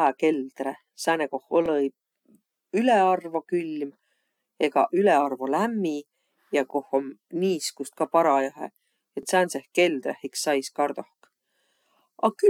hää keldre. Sääne, koh olõ-i ülearvo külm egaq ülearvo lämmi ja koh om niiskust ka parajahe. Et sääntseh keldreh iks sais kardohk. A